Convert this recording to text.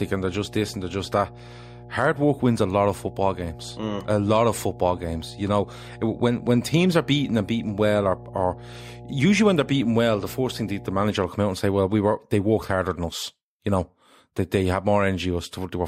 and they're just this and they're just that. Hard work wins a lot of football games. Mm. A lot of football games. You know, when, when teams are beaten and beaten well or, or usually when they're beaten well, the first thing the, the manager will come out and say, well, we were, they worked harder than us. You know, that they, they had more energy us. They were